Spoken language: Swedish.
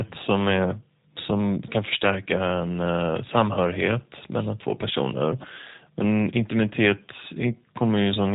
som, är, som kan förstärka en uh, samhörighet mellan två personer. Men intimitet kommer ju i en sån